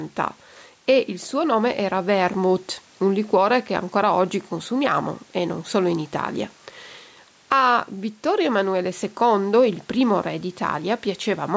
e il suo nome era Vermouth, un liquore che ancora oggi consumiamo e non solo in Italia. A Vittorio Emanuele II, il primo re d'Italia, piaceva